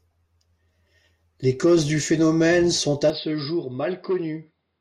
Les causes du phénomène sont à ce jour mal connues.